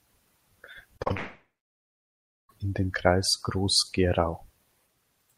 Dadurch in den Kreis Groß-Gerau.